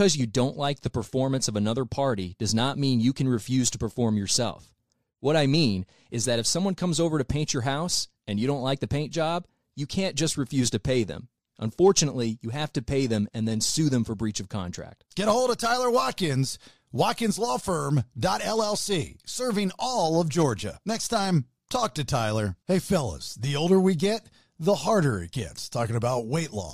you don't like the performance of another party does not mean you can refuse to perform yourself. What I mean is that if someone comes over to paint your house and you don't like the paint job, you can't just refuse to pay them. Unfortunately, you have to pay them and then sue them for breach of contract. Get a hold of Tyler Watkins, WatkinsLawFirm.LLC, serving all of Georgia. Next time, talk to Tyler. Hey, fellas, the older we get, the harder it gets. Talking about weight loss,